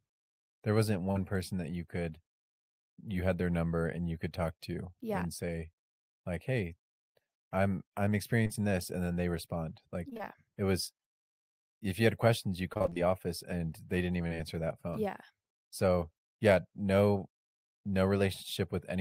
There wasn't one person that you could you had their number and you could talk to yeah. and say like, "Hey, I'm I'm experiencing this, and then they respond. Like yeah, it was. If you had questions, you called the office, and they didn't even answer that phone. Yeah. So yeah, no, no relationship with